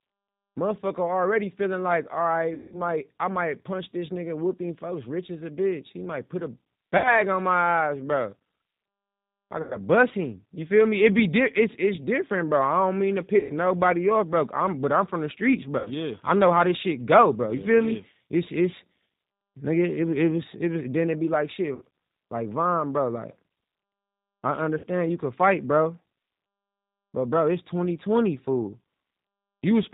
Motherfucker already feeling like, all right, might, I might punch this nigga, whooping folks. Rich as a bitch. He might put a bag on my eyes, bro. I bust him. You feel me? It be di- it's it's different, bro. I don't mean to piss nobody off, bro. I'm but I'm from the streets, bro. Yeah. I know how this shit go, bro. You yeah, feel me? Yeah. It's it's nigga. It, it was it was then it be like shit, like Von, bro. Like I understand you could fight, bro. But bro, it's 2020, fool. You was